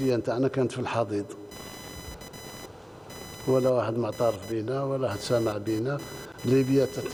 نتاعنا كانت في الحضيض ولا واحد معترف بينا ولا واحد سامع بينا ليبيا